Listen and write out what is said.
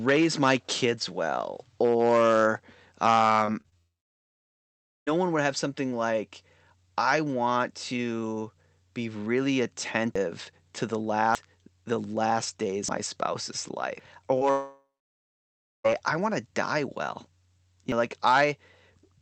raise my kids well or um, no one would have something like I want to be really attentive to the last the last days my spouse's life. Or say I want to die well. You know, like I